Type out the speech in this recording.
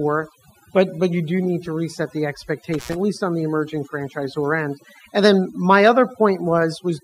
for. But but you do need to reset the expectation, at least on the emerging franchisor end. And then my other point was was